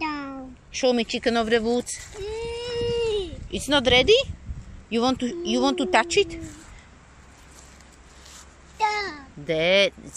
No. Show me chicken of the woods. It's not ready? You want to you want to touch it? Yeah. That it's